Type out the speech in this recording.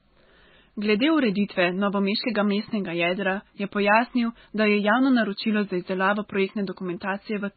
Glede ureditve novomeškega mestnega jedra je pojasnil, da je javno naročilo za izdelavo projektne dokumentacije v